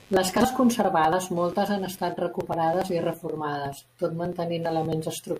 Les cases conservades moltes han estat recuperades i reformades, tot mantenint elements